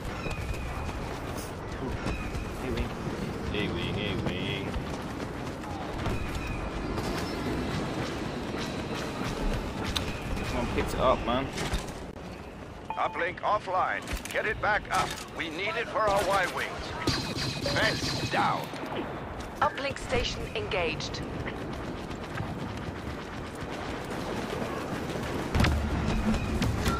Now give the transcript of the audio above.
up, man. Uplink offline. Get it back up. We need it for our Y-wings. Fence down. Uplink station engaged.